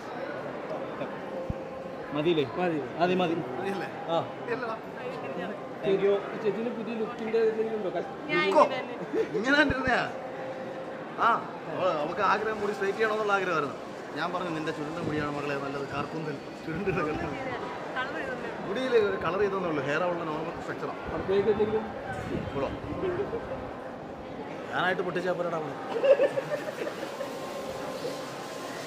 മതിയില്ലേ മതി അതെ മതി ഇങ്ങനെ ആ നമുക്ക് ആഗ്രഹം കൂടി സ്ട്രേറ്റ് ചെയ്യണമെന്നുള്ള ആഗ്രഹമായിരുന്നു ഞാൻ പറഞ്ഞു നിന്റെ ചുരുണ്ട മുടിയാണ് മകളെ നല്ലത് കാർക്കൂന്തൽ ചുരുണ്ട് മുടിയിൽ ഒരു കളർ ചെയ്തെന്നേ ഉള്ളൂ ഹെയർ ഉള്ള നോർമൽ സ്ട്രക്ചറാണ് ഗുണം ഞാനായിട്ട് പൊട്ടിച്ചാൽ പോരാടാ